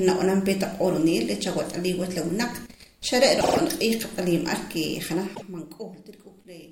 nab'anam peet aq'oroneel reh chawat'alii wach la winaq xare' ro'na q'iij qat'aliim ar janaj man nk'uhla ta reh